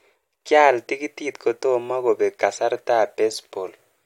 Kyaal tikitit kotomo kobek kasartap besbol.